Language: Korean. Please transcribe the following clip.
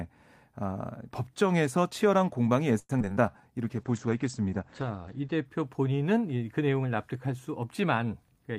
아, 법정에서 치열한 공방이 예상된다 이렇게 볼 수가 있겠습니다. 자, 이 대표 본인은 이, 그 내용을 납득할 수 없지만 그러니까